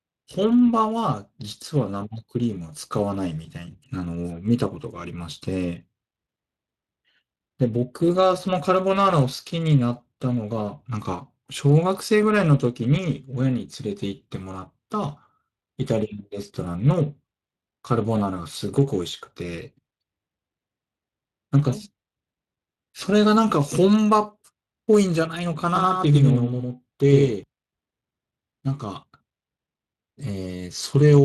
本場は実は生クリームは使わないみたいなのを見たことがありまして、で、僕がそのカルボナーラを好きになったのが、なんか、小学生ぐらいの時に親に連れて行ってもらったイタリアンレストランのカルボナーラがすごく美味しくて、なんか、それがなんか本場っぽいんじゃないのかなっていうふうに思って、なんか、えーそれ